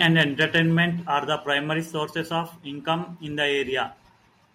and entertainment are the primary sources of income in the area.